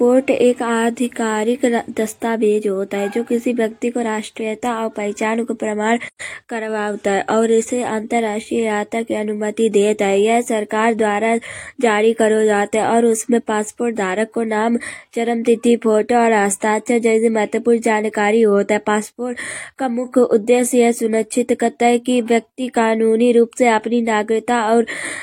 एक आर्थिक करक दस्तावेज होत है। जो किसी व्यक्ति को राष्ट्रीयता और पहचान को प्रमाण करवाउत है। और इसे अंतराराष्ट्रीयन तक अनुमति देत है। यह सरकार द्वारा जारी करो जात है। और उसमें पासपोर्ट धारक को नाम जन्मतिथि फोटो और हस्ताक्षर जैसे महत्वपूर्ण जानकारी होत है। पासपोर्ट का मुख्या उद्देश्य यह सुनिश्चित करत है। कि व्यक्ति कानूनी रूप से अपनी नागरिकता और